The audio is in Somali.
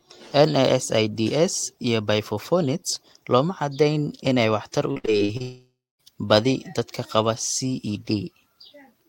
NSAIDs iyo bifosphonates looma caddayn inay waxtar u leeyihiin badi dadka qaba CED.